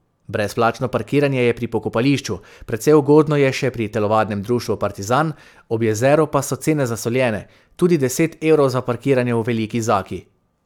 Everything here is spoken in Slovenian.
Brezplačno parkiranje je pri pokopališču, precej ugodno je še pri Telovadnem društvu Partizan, ob jezeru pa so cene zasoljene, tudi deset evrov za parkiranje v Veliki Zaki.